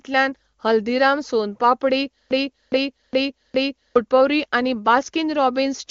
Haldiram son papdi, potpourri आनी Baskin Robbins